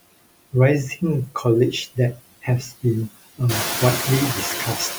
rising college debt has been a widely discussed